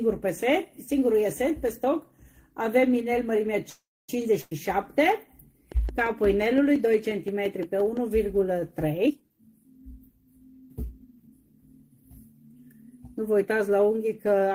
pe set, singurul e set pe stoc. Avem inel mărimea 57, capul inelului 2 cm pe 1,3 Nu vă uitați la unghii că